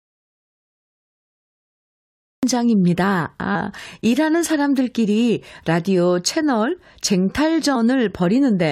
러브레터가 현장입니다. 아, 일하는 사람들끼리 라디오 채널 쟁탈전을 벌이는데,